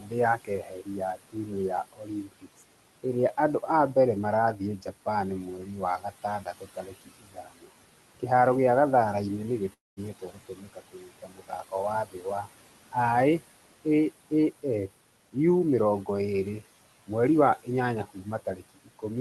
kambĩ ya keheri ya timũ ya olympics ĩrĩa andũ a mbere marathie japan mweri wa gatandatũ tarĩki ithano. Kĩharo gĩa kasarani nĩgĩtanyĩtwo gũtũmĩka kũnyita mũthako wa thĩ wa IAAF U20 mweri wa inyanya kuuma tarĩki ikũmi